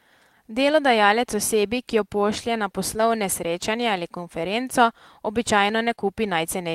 Delodajalec osebi, ki jo pošlje na poslovne srečanje ali konferenco, običajno ne kupi najcenejše